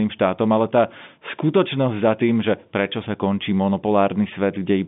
štátom, ale tá skutočnosť za tým, že prečo sa končí monopolárny svet, kde